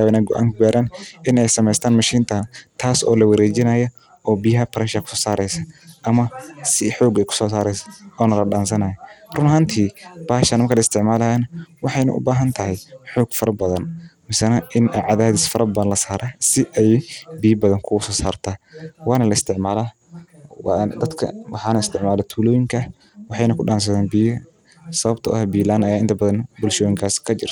helaa hilib mida